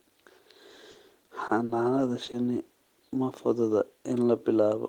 Xannaanada shinni ma fududa in la bilaabo.